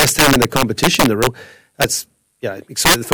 best team in the competition, the goal. that's you know, exciting the for